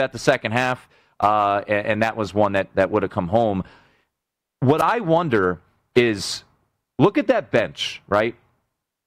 bet the second half uh, and, and that was one that that would have come home. What I wonder is, look at that bench, right?